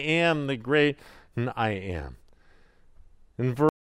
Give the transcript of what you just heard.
am the great and I am. In verse 7,